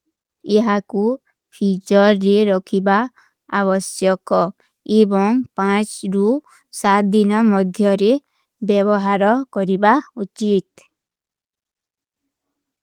ଇହା କୂ ଫୀଜର ରେ ରଖୀବା ଆଵସ୍ଯକ ଇବଂ ରୂ ଦିନା ମଧ୍ଯରେ ବେଵହାର କରୀବା ଉଚୀତ।